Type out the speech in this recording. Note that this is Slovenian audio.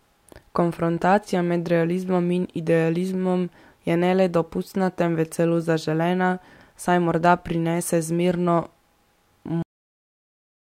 Konfrontacija med realizmom in idealizmom je ne le dopustna, temveč celo zaželena, saj morda prinese zmerno,